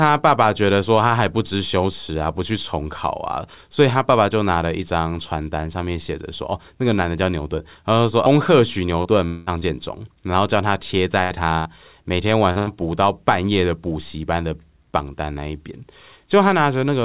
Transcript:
他爸爸觉得说，他还不知羞耻。啊，不去重考啊，所以他爸爸就拿了一张传单，上面写着说：“哦，那个男的叫牛顿，然后说恭贺许牛顿上剑中，然后叫他贴在他每天晚上补到半夜的补习班的榜单那一边。”就他拿着那个